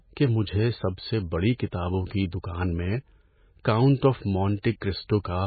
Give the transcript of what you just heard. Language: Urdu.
کہ مجھے سب سے بڑی کتابوں کی دکان میں "کاؤنٹ آف مونٹی کرسٹو" کا